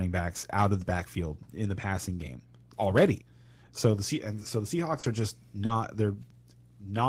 backs out of the backfield in the passing game already. So the and so the Seahawks are just not they're not